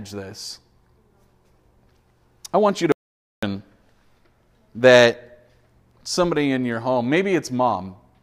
this. I want you to imagine that somebody in your home, maybe it's mom,